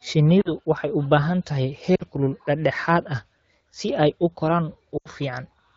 Shinnidu waxay u baahan tahay heerkul dhexdhexaad ah si ay u koraan ugu fiican.